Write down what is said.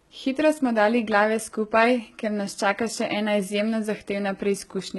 Hitro smo dali glave skupaj, ker nas čaka še ena izjemno zahtevna preizkušnja.